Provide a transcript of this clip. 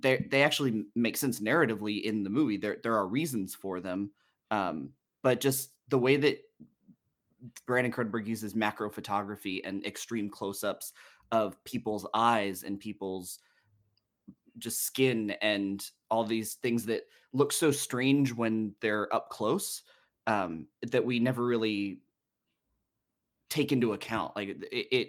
they they actually make sense narratively in the movie. There there are reasons for them, um, but just the way that Brandon Cronenberg uses macro photography and extreme close ups of people's eyes and people's just skin and all these things that look so strange when they're up close um, that we never really take into account. Like it, it,